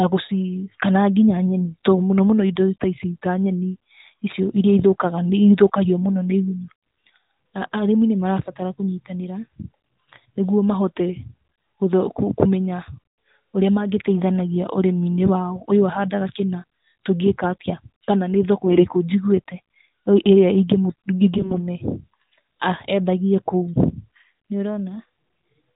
,kana nginya nyeni, tondũ mũno mũno indo ici ta nyeni iria ithũkaga nĩithũkagio mũno nĩigũnyũ.Arĩmi nĩmarabatara kũnyitanĩra, nĩguo mahote kũmenya ũrĩa mangĩteithagia ũrĩmiinĩ wao. Ũyũ ahandaga kĩna tũngika atĩa, kana nĩ thoko ĩrĩkũ njiguĩte, ĩrĩa ĩngĩmũnee endagie kũu. nĩũronaa